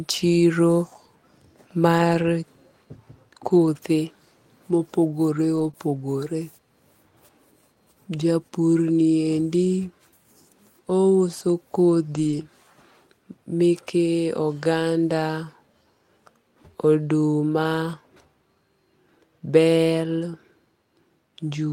chiro mar kothe mopogore opogore. Japurni endi ouso kodhi meke oganda, oduma, bel,